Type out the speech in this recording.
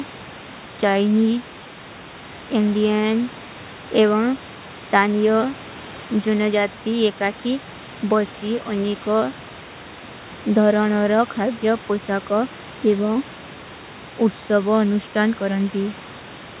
Chinese, Indian ଏବଂ ସ୍ଥାନିଯ ଜୁନଜାତି ଏକାକୀ ବସୀ ଅନିକ ଧରନ ଔର ଖାର୍ପ୍ଯା ପୋସା କା ଏବଂ ଉଟ୍ସଵ ଅନୁସ୍ଟାନ କରନତୀ।